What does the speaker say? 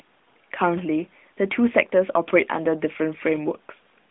currently the two sectors operate under different frameworks